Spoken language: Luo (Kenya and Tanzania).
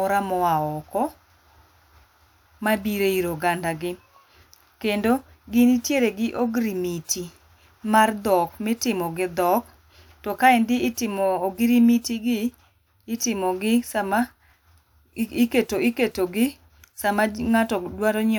amora moa oko mabiro ir oganda gi. Kendo gintiere gi ogirimiti mar dhok mitimo gi dhok, to kaendi itimo ogirimiti gi, itimogi sama i iketo, iketo gi sama ng'ato dwaro